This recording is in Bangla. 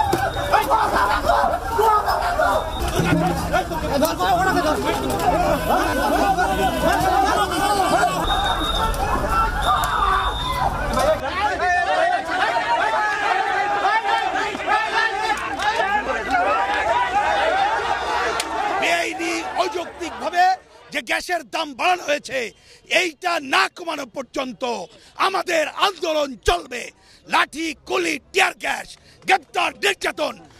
ধর যে গ্যাসের দাম বাড়ানো হয়েছে এইটা না কমানো পর্যন্ত আমাদের আন্দোলন চলবে লাঠি কলি টিয়ার গ্যাস গ্রেপ্তার নির্যাতন